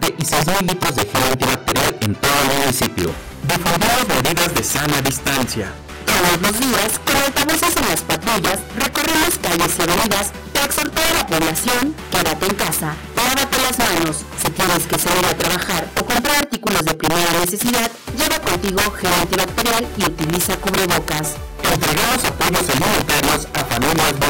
y 6.000 litros de gel antibacterial en todo el municipio. Difundimos medidas de sana distancia todos los días, con altavoces en las patrullas, recorremos calles y avenidas para exhortar a la población, quédate en casa, lávate las manos, si tienes que salir a trabajar o comprar artículos de primera necesidad, lleva contigo gel antibacterial y utiliza cubrebocas. Entregamos apoyos alimentarios a familias